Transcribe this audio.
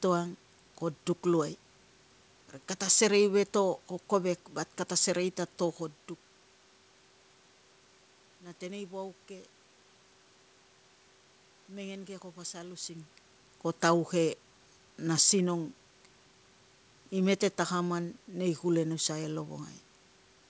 to ang ko duk luai, parik kata serei ve to ko kovek, bat kata serei ta to ko duk na tenei vauk ke mengen ke ko pasal using ko tauke na sinong i mete takaman nei kulenusa e lovongai.